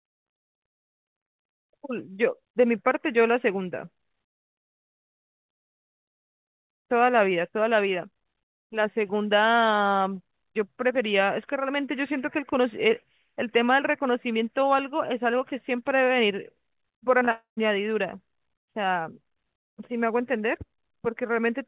Cool, Yo, de mi parte, yo la segunda, toda la vida, toda la vida. La segunda, yo prefería, es que realmente yo siento que el, conoci- eh, el tema del reconocimiento o algo es algo que siempre debe venir por ana- añadidura. O sea, si me hago entender, porque realmente